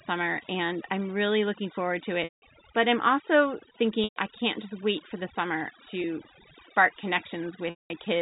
summer, and I'm really looking forward to it. But I'm also thinking I can't just wait for the summer to spark connections with my kids